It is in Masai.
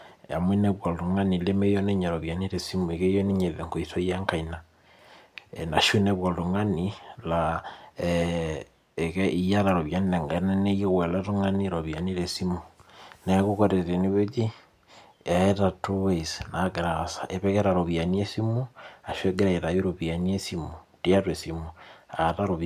Amu inepu oltung'ani lemeyieu ninye iropiyiani tesimu, keyieu ninye tenkoitoi enkaina. Ashu inepu oltung'ani laa iyata ropiyiani tenkaina neyieu ele tung'ani ropiyiani tesimu. Neeku ore tenewueji, eeta two ways nagira aasa. Ipikita ropiyiani esimu, ashu aigira aitayu ropiyiani esimu tiatua esimu, aata